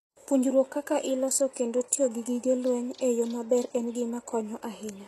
Puonjruok kaka iloso kendo tiyo gi gige lweny e yo maber en gima konyo ahinya.